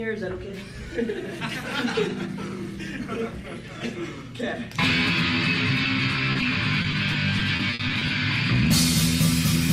yours? here? Is that okay? okay.